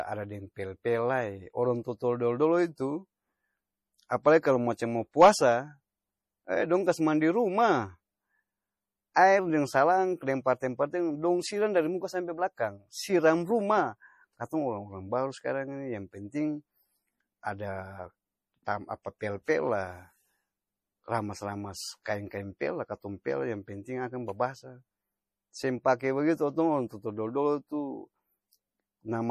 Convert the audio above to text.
ada deng pel-pel lae, orang tua-tua dolo-dolo itu apalai kalo macam mo puasa, ee dong kas mandi rumah! Aer deng salang, deng parteng-parteng dong sirang dari muka sampe b'lakang, sirang rumah! Katong orang-orang baru s'karang ini yang penting, ada apa pel-pel la ramas-ramas kaeng-kaeng pel la katong pel, yang penting akang babasa, seng pake bagitu katong orang tua-tua dolo-dolo tu, namanya